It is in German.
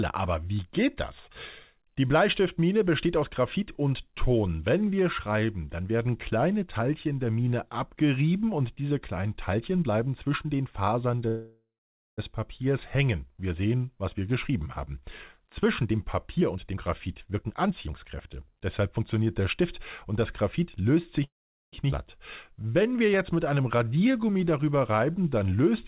alle, aber wie geht das? Die Bleistiftmine besteht aus Graphit und Ton. Wenn wir schreiben, dann werden kleine Teilchen der Mine abgerieben und diese kleinen Teilchen bleiben zwischen den Fasern des Papiers hängen. Wir sehen, was wir geschrieben haben. Zwischen dem Papier und dem Graphit wirken Anziehungskräfte. Deshalb funktioniert der Stift und das Graphit löst sich nicht Blatt. Wenn wir jetzt mit einem Radiergummi darüber reiben, dann löst